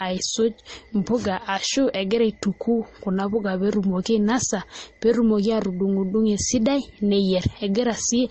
aisuj mpuka ashu egira aituku kuna puka petumoki ainosa petumoki atudungdungo esidai neyier egira si